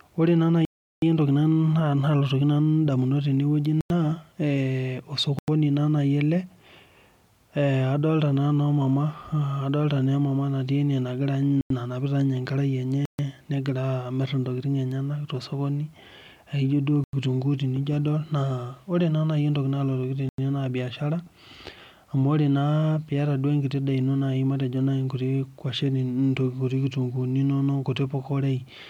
Ore naa nai entoki nalotoki indamunot tene wueji naa ee osokoni na nai ele aa adolita naa noomama adolita emama natii ene nanapita ninye enkerai enye negira amir intokiting enyenak tosokoni ijo tu kitunguu tenijadol naa ore naa nai entoki nalotoki ndamunot naa biashara amu ore naa piata enkiti daa ino matejo naa nkuti kwashen nkuti kitunguuni nkuti puka